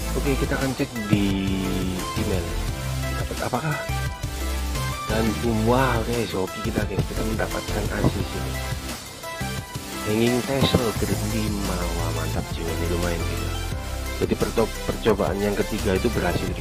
Oke kita akan cek di men dapat apakah dan wow guys okay, kita guys kita mendapatkan asis ini hanging tassel grade 5 wah mantap jiwa ini lumayan gitu jadi percobaan yang ketiga itu berhasil guys